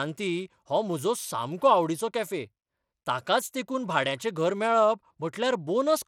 हो म्हजो सामको आवडिचो कॅफे. ताकाच तेंकून भाड्याचें घर मेळप म्हटल्यार बोनस